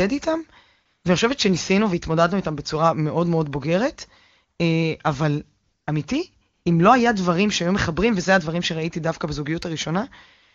איתם, ואני חושבת שניסינו והתמודדנו איתם בצורה מאוד מאוד בוגרת, אה, אבל אמיתי, אם לא היה דברים שהיו מחברים, וזה הדברים שראיתי דווקא בזוגיות הראשונה,